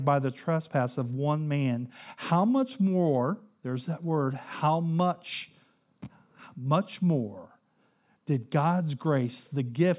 by the trespass of one man, how much more there's that word, how much, much more did God's grace, the gift